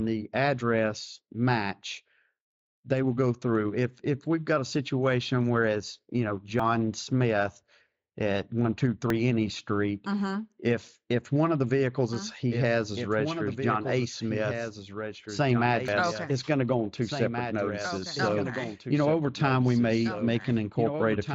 the address match, they will go through. If, if we've got a situation where it's, you know, John Smith, at 123 Any Street. Uh-huh. If if one of the vehicles he has is registered as John A. Smith, same address, okay. it's going to go on two separate notices. So, okay. you know, over time we may make and incorporate a few